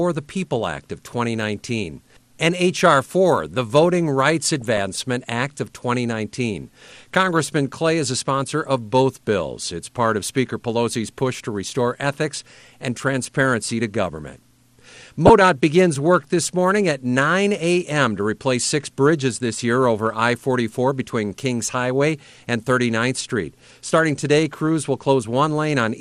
the People Act of 2019 and H.R. 4, the Voting Rights Advancement Act of 2019. Congressman Clay is a sponsor of both bills. It's part of Speaker Pelosi's push to restore ethics and transparency to government. MoDOT begins work this morning at 9 a.m. to replace six bridges this year over I 44 between Kings Highway and 39th Street. Starting today, crews will close one lane on